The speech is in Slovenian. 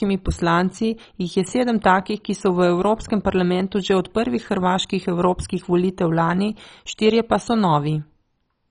poslanci jih je sedem takih, ki so v Evropskem parlamentu že od prvih hrvaških evropskih volitev lani, štirje pa so novi.